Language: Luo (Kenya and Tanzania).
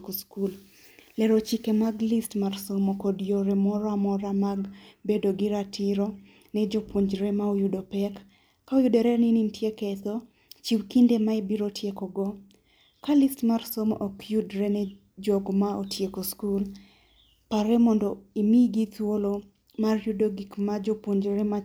sikul. Lero chike mag list mag somo kod yore moroamora mag bedo gi ratiro ni jopuonjre ma oyudo pek. Ka oyudore ni nitie ketho, chiw kinde ma ibiro tiekogo. Ka list mar somo ok yudre ne jok ma otieko sikul, parie mondo imigi thuolo mar yudo gik ma jopuonjre